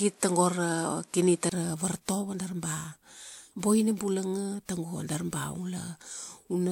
tago ra, kini tara vartovo, darba, boina bulanga tago, darba ula,